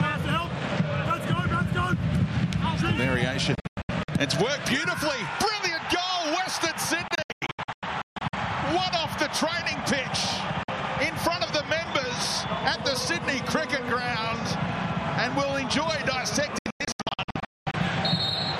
Variation. It's worked beautifully. Brilliant goal, Western Sydney. One off the training pitch in front of the men at the Sydney Cricket Ground, and we'll enjoy dissecting this one.